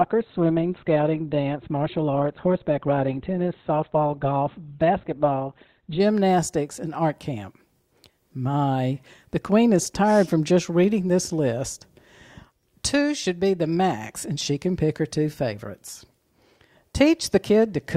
swimming, scouting, dance, martial arts, horseback riding, tennis, softball, golf, basketball, gymnastics, and art camp. My, the queen is tired from just reading this list. Two should be the max, and she can pick her two favorites. Teach the kid to